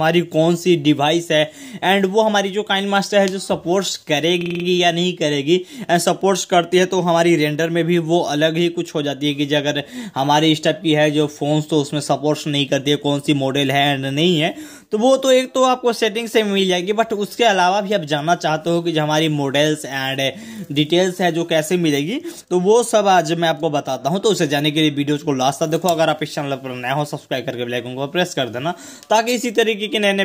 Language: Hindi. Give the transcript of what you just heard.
हमारी कौन सी डिवाइस है एंड वो हमारी जो काइन मास्टर है जो सपोर्ट्स करेगी या नहीं करेगी एंड सपोर्ट्स करती है तो हमारी रेंडर में भी वो अलग ही कुछ हो जाती है कि अगर हमारी इस टाइप की है जो फ़ोन्स तो उसमें सपोर्ट्स नहीं करती है कौन सी मॉडल है एंड नहीं है तो वो तो एक तो आपको सेटिंग से मिल जाएगी बट उसके अलावा भी आप जानना चाहते हो कि जो हमारी मॉडल्स एंड डिटेल्स है जो कैसे मिलेगी तो वो सब आज मैं आपको बताता हूँ तो उसे जाने के लिए वीडियोज़ को रास्ता देखो अगर आप इस चैनल पर नए हो सब्सक्राइब करके बेलाइकन को प्रेस कर देना ताकि इसी तरीके के नए नए